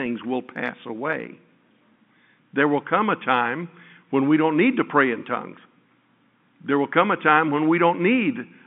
things will pass away. There will come a time when we don't need to pray in tongues. There will come a time when we don't need